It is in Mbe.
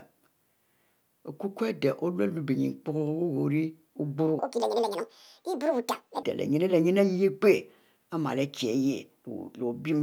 okukwu ade oluelu brnyin epo ley ihieh burro butem leh ade leh nyinu nyinu ihieh ley pie ari male ari kie hayie leh obinn